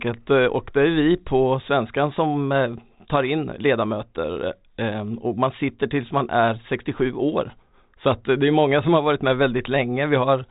enkelt eh, och det är vi på Svenskan som eh, tar in ledamöter och man sitter tills man är 67 år. Så att det är många som har varit med väldigt länge. Vi har